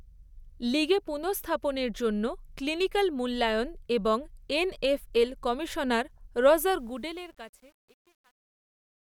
লীগে পুনঃস্থাপনের জন্য ক্লিনিকাল মূল্যায়ন এবং এনএফএল কমিশনার রজার গুডেলের কাছে একটি হাতে লেখা চিঠি